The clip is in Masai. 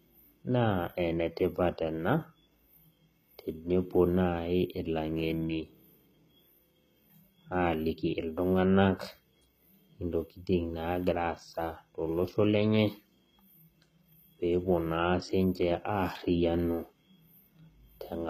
naa enetipat ena tenepuo naaji ilang'eni aapuo aaliki iltung'anak enagira aasa tolosho lenye peouo naa aariyianu